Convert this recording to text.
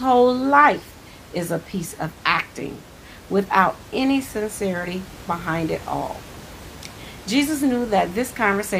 whole life is a piece of acting without any sincerity behind it all. Jesus knew that this conversation